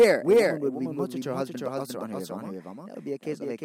where a woman would be mutter to her husband but usher on her yivama? That would be a case